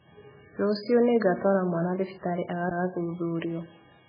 Rũciũ nĩngatwara mwana thibitarĩ agathuthurio